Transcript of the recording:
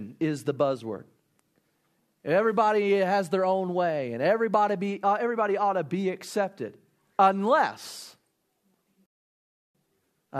is the buzzword. Everybody has their own way, and everybody, be, uh, everybody ought to be accepted, unless,